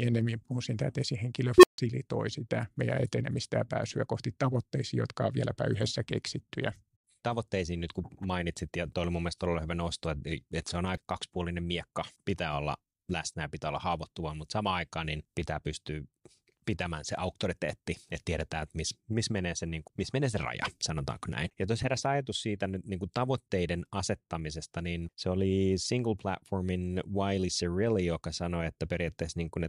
enemmän puhun siitä, että esihenkilö fasilitoi sitä meidän etenemistä ja pääsyä kohti tavoitteisiin, jotka on vieläpä yhdessä keksittyjä. Tavoitteisiin nyt kun mainitsit, ja tuo oli mun mielestä todella hyvä nosto, että, että se on aika kaksipuolinen miekka, pitää olla läsnä ja pitää olla haavoittuva, mutta samaan aikaan niin pitää pystyä pitämään se auktoriteetti, että tiedetään, että missä mis menee, se, niin kuin, mis menee se raja, sanotaanko näin. Ja tuossa heräsi ajatus siitä nyt niin kuin tavoitteiden asettamisesta, niin se oli single platformin Wiley Cirilli, joka sanoi, että periaatteessa niin kuin,